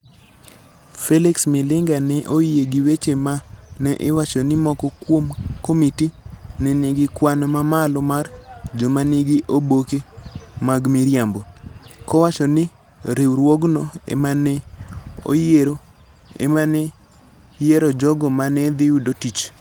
Felix Milinga ne oyie gi weche ma ne iwacho ni moko kuom Komiti ne nigi kwan mamalo mar joma nigi oboke mag miriambo, kowacho ni riwruogno ema ne yiero jogo ma ne dhi yudo tich.